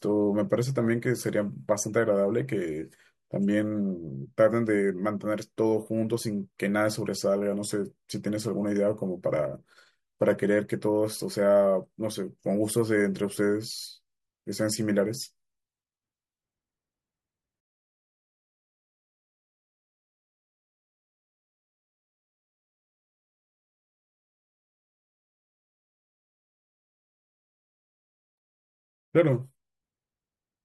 me parece también que sería bastante agradable que también traten de mantener todo junto sin que nada sobresalga. No sé si tienes alguna idea como para, para querer que todo esto sea, no sé, con gustos de entre ustedes que sean similares. Claro,